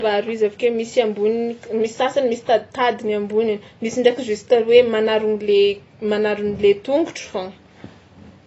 izy avy ake misy amboniny k- misy sasany misy taditadiny amboniny, misy ndraiky justa manarona le manarona le tongotro foagna.